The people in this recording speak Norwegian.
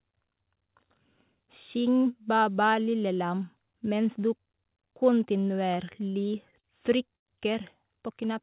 Syng "Bæ bæ lille lam" mens du kontinuerlig trykker på